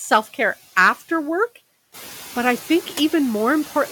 self care after work, but I think even more importantly,